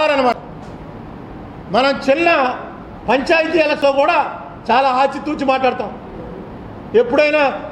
అనమాట మనం చిన్న పంచాయతీ ఎలక్షన్లో కూడా చాలా ఆచితూచి మాట్లాడతాం ఎప్పుడైనా